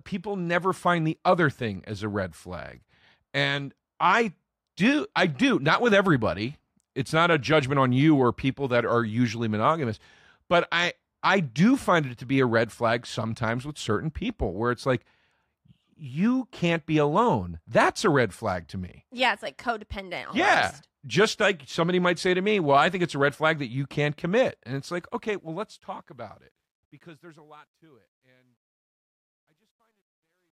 people never find the other thing as a red flag. And I do, I do, not with everybody. It's not a judgment on you or people that are usually monogamous, but I I do find it to be a red flag sometimes with certain people where it's like you can't be alone. That's a red flag to me. Yeah, it's like codependent. Almost. Yeah, just like somebody might say to me, well, I think it's a red flag that you can't commit. And it's like, okay, well, let's talk about it because there's a lot to it. And I just find it very,